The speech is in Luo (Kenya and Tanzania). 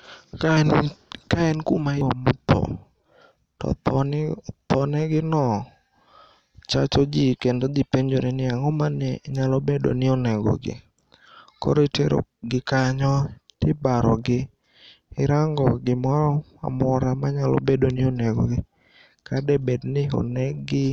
Ka en kuma iome tho. To tho negino chacho jii kendo jii penjore ni ang'oma ne nyalo bedoni onegogi. Koro iterogi kanyo tibarogi. Irango gimoro amora manyalobedo ni onegogi. Ka debedni oneggi